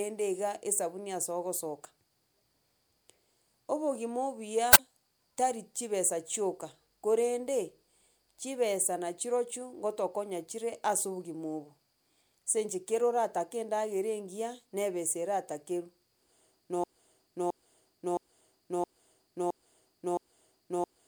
kende iga esabuni ase ogosoka. Obogima obuya tari chibesa chioka, korende chibesa nachirochio ngotokonya chire ase obogima obo, anse inche kero oratake endagera engiya, na ebesa eratakerwa, nonyo gwataka